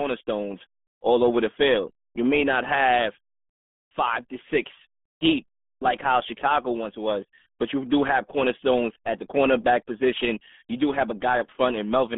cornerstones all over the field. You may not have five to six deep like how Chicago once was, but you do have cornerstones at the cornerback position. You do have a guy up front in Melvin